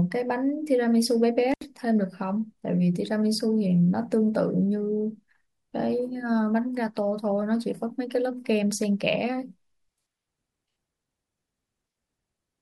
cái bánh tiramisu bé bé thêm được không tại vì tiramisu thì nó tương tự như cái ờ, bánh gato thôi nó chỉ có mấy cái lớp kem xen kẽ